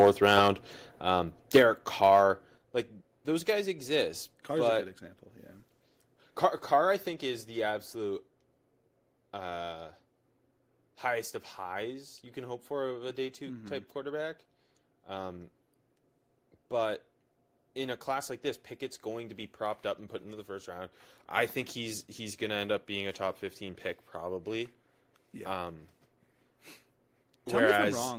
fourth round, um, Derek Carr. Like those guys exist. Carr's a good example. Yeah. Carr, Carr, I think, is the absolute uh, highest of highs you can hope for of a day 2 mm-hmm. type quarterback. Um, but in a class like this, Pickett's going to be propped up and put into the first round. I think he's he's going to end up being a top 15 pick probably. Yeah. Um, Tell whereas, me if I'm wrong,